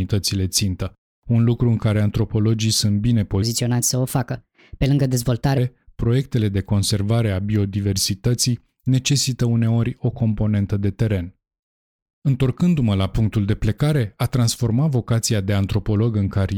comunitățile țintă, un lucru în care antropologii sunt bine poziționați să o facă. Pe lângă dezvoltare, proiectele de conservare a biodiversității necesită uneori o componentă de teren. Întorcându-mă la punctul de plecare, a transforma vocația de antropolog în carieră